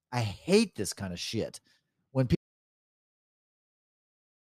I hate this kind of shit. When people